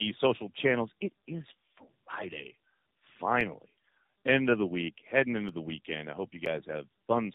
social channels. It is Friday, finally. End of the week, heading into the weekend. I hope you guys have fun